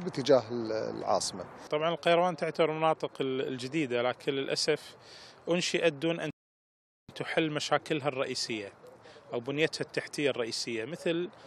باتجاه العاصمة طبعا القيروان تعتبر المناطق الجديدة لكن للأسف أنشئت دون أن تحل مشاكلها الرئيسية أو بنيتها التحتية الرئيسية مثل